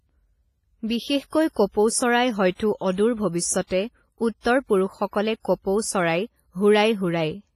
বিশেষকৈ কপৌ চৰাই হয়তো অদূৰ ভৱিষ্যতে উত্তৰ পুৰুষসকলে কপৌ চৰাই হুৰাই হুৰাই